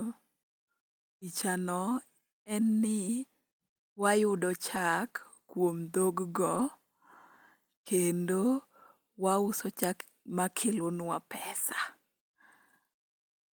pichano, en ni ni, wayudo chak, kuom dhog go, kendo, wauso chak makelonwa pesa